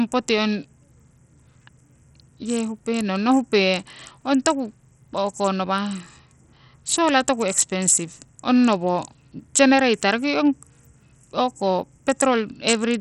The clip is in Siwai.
poti ong ong toku o'konowah sola toku expensive onnowo genereita roki ong o'ko petrol every